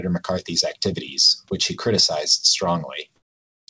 McCarthy's activities, which he criticized strongly.